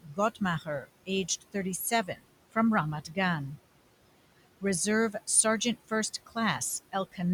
Gotmacher, aged 37, from Ramat Gan. Reserve Sergeant First Class Elkanah